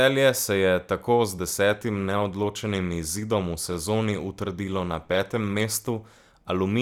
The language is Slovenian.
Celje se je tako z desetim neodločenim izidom v sezoni utrdilo na petem mestu, Aluminij